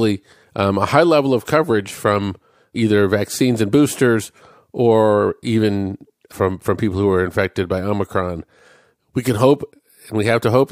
um, a high level of coverage from either vaccines and boosters or even from, from people who are infected by Omicron. We can hope, and we have to hope,